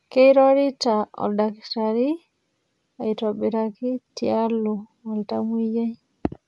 Keirorita olkitari aitobiraki tialo oltamwoyiai.